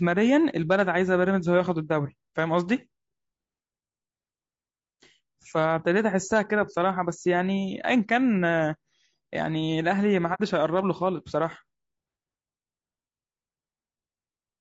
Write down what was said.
البلد عايزة بيراميدز هو ياخد الدوري فاهم قصدي؟ فابتديت أحسها كده بصراحة بس يعني أيا كان آه، يعني الاهلي ما حدش هيقرب له خالص بصراحه